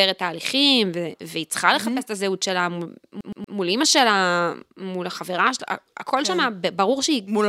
תהליכים, ו- והיא צריכה לחפש mm-hmm. את הזהות שלה מול, מול אימא שלה, מול החברה שלה, הכל כן. שם, ברור שהיא... מול